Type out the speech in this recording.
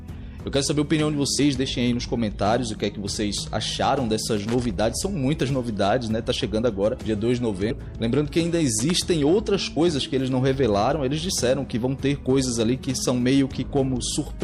Eu quero saber a opinião de vocês, deixem aí nos comentários o que é que vocês acharam dessas novidades. São muitas novidades, né? Tá chegando agora, dia 2 de novembro. Lembrando que ainda existem outras coisas que eles não revelaram. Eles disseram que vão ter coisas ali que são meio que como surpresa,